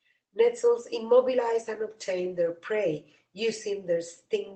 Nettles immobilize and obtain their prey using their stinging